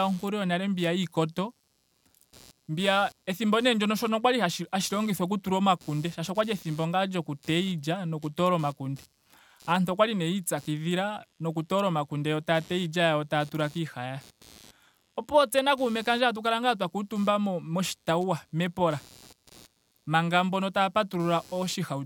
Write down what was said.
yonkulu yonale mbiya yiikoto mbiya nee ethimbo ndyono shoka okwali hashi hashi longithwa oku tula omakunde molwaashoka okwali ethimbo ngaa lyoku teya iilya noku toola omakunde. Aantu okwali nee ya ipyakidhila noku toola omakunde yo taya teya iilya yawo taya tula kiihayaya. Opuwo tse na kuume kandje tatu kala ngaa twa kuutumba moshi moshitawuwa. mepola manga mbono taya patulula oshihauto